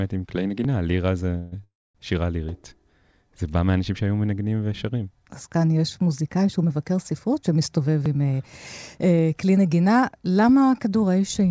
עם כלי נגינה, לירה זה שירה לירית. זה בא מאנשים שהיו מנגנים ושרים. אז כאן יש מוזיקאי שהוא מבקר ספרות שמסתובב עם אה, אה, כלי נגינה. למה כדורי שינה?